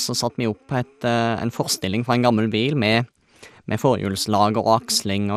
så satt vi opp et en forstilling fra en gammel bil, med med forhjulslager og aksling